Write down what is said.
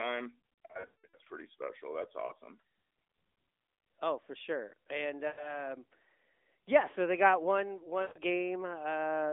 time, I think that's pretty special. That's awesome. Oh, for sure. And um, yeah, so they got one one game. Uh,